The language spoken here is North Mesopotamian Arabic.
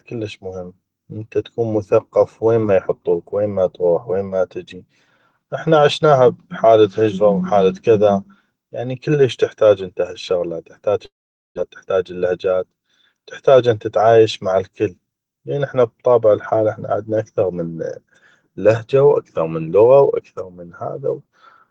كلش مهم انته تكون مثقف وين ما تغوح وين ما تجي احنا عشناها بحاله هجره وبحاله كذا يعني كلش تحتاج انته هالشغلات تحتاج تحتاج اللهجات تحتاج أن تتعايش مع الكل يعني احنا بطابع الحال عدنا اكثغ من لغه ومن لهجه وكل